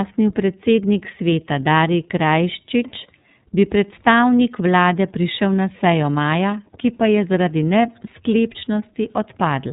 pojasnil predsednik sveta Darij Krajčič, bi predstavnik vlade prišel na sejo maja, ki pa je zaradi nesklepčnosti odpadla.